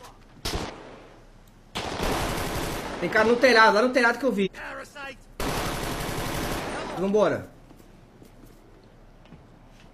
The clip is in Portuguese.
Tem cara no telhado, lá no telhado que eu vambora.